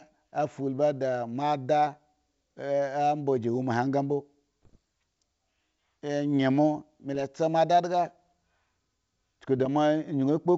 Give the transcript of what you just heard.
fa ulbi di mo ada amba gi wo ma hen gi mbo me yen mo me la tsamo dadga chuku da mo yim kpokpo